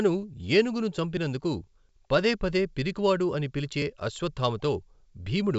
తను ఏనుగును చంపినందుకు పదే పదే పిరికివాడు అని పిలిచే అశ్వథామతో భీముడు